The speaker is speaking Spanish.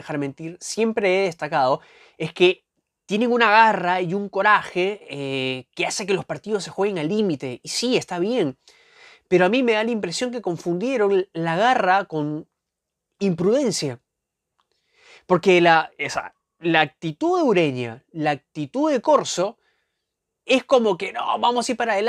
dejar mentir, siempre he destacado, es que tienen una garra y un coraje eh, que hace que los partidos se jueguen al límite. Y sí, está bien pero a mí me da la impresión que confundieron la garra con imprudencia. Porque la, esa, la actitud de Ureña, la actitud de Corso, es como que no, vamos a ir para